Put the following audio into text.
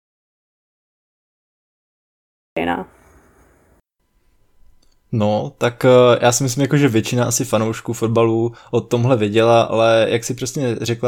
stejná. No, tak eh, já si myslím, jako, že většina asi fanoušků fotbalu o tomhle věděla, ale jak si přesně řekla,